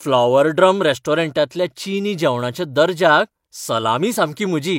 Flower Drum रेस्टॉरंटांतल्या चिनी जेवणाच्या दर्जाक सलामी सामकी म्हजी!